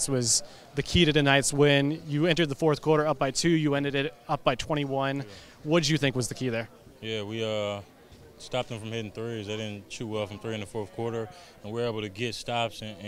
was the key to tonight's win. You entered the fourth quarter up by two. You ended it up by 21. Yeah. What did you think was the key there? Yeah, we uh, stopped them from hitting threes. They didn't shoot well from three in the fourth quarter, and we were able to get stops and,